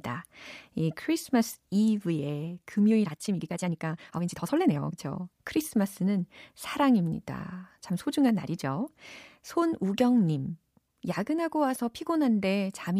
이 크리스마스 이브의 금요일 아침이기까지 하니까 아 왠지 더 설레네요. 그렇죠? 크리스마스는 사랑입니다. 참 소중한 날이죠. 손우경 님. 야근하고 와서 피곤한데 잠이